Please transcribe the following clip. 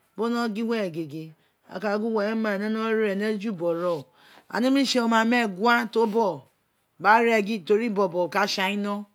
o wino gin were gege aka gin uwo re ma ene wino, jubogho ren aghan neni tse oma meegua to bogho ba ne yin teri bobo ka tse anini